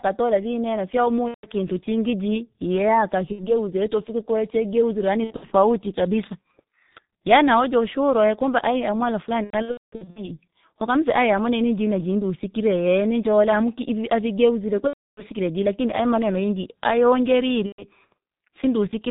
akatola vi ineno fya mamuwire kintu chingi jii, yeye akakigeuza yetofika kura chageuzirwa yani tofauti kabisa. Yaani nawojo shurwa yakwamba ayi amwala fulani alusika jii, wakamseya ayi amu ni niji na jii ndusikire yeye nijole amu ki- ivi avigeuzire kweri nalusikire jii lakini ayo maneno yingi ayongerire, sindusikire